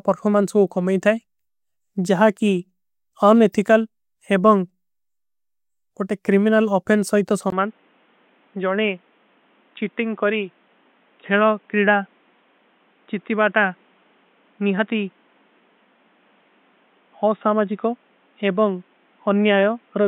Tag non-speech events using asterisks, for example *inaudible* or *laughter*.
ପର୍ଫୋମନ୍ସ କୋ ଖମାଈ ଥାଈ ଜହାଁ କୀ। *hesitation* ଅନେଥିକଲ ଏବଂ କୋଟେ କ୍ରିମିନଲ ଓଫେଂସ ହୋଈତୋ ସମାନ। ଜୋନେ ଚିଟିଂଗ କରୀ ଖେଲାଣ କ୍ରିଡା ଚିତ୍ତି ବାତା ନିହତୀ। ହୋ ସାମାଜୀକୋ ଏବଂ ଅନ୍ଯାଯୋ ରୋ